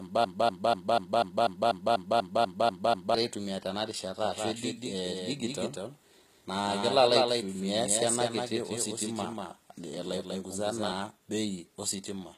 aitumia tenarishata e digital na kelo aitumia esiani kiti ositima elo aipunguza eokooto ositima